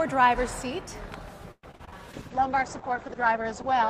driver seat. Lumbar support for the driver as well.